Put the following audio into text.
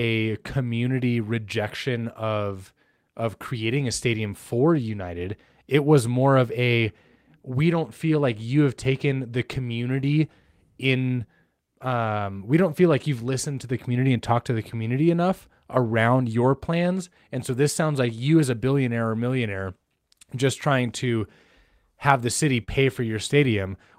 a community rejection of of creating a stadium for United. It was more of a we don't feel like you have taken the community in um, we don't feel like you've listened to the community and talked to the community enough around your plans. And so this sounds like you as a billionaire or millionaire just trying to have the city pay for your stadium,